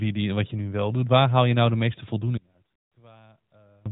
die, wat je nu wel doet, waar haal je nou de meeste voldoening uit? Qua, eh,